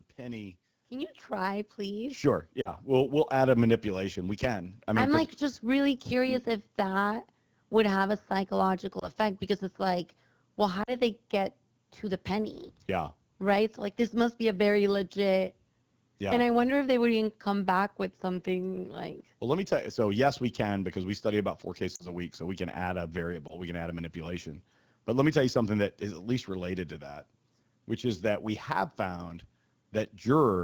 penny can you try, please? Sure. Yeah. We'll we'll add a manipulation. We can. I mean, I'm like just really curious if that would have a psychological effect because it's like, well, how did they get to the penny? Yeah. Right. So like, this must be a very legit. Yeah. And I wonder if they would even come back with something like. Well, let me tell you. So yes, we can because we study about four cases week, so we can add a variable, we can add a manipulation. But let me tell you something that is at least related to that, which is that we have found that jurors,